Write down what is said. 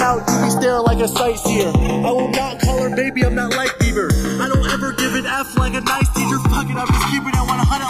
out, you be staring like a sightseer. I will not call her baby, I'm not like Bieber. I don't ever give an F like a nice teacher. Fuck it, I'm just keeping it 100